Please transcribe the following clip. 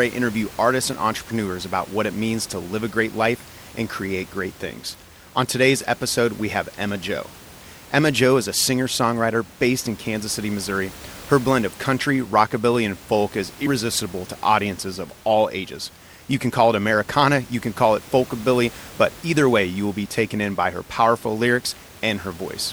I interview artists and entrepreneurs about what it means to live a great life and create great things. On today's episode, we have Emma Joe. Emma Joe is a singer songwriter based in Kansas City, Missouri. Her blend of country, rockabilly, and folk is irresistible to audiences of all ages. You can call it Americana, you can call it folkabilly, but either way, you will be taken in by her powerful lyrics and her voice.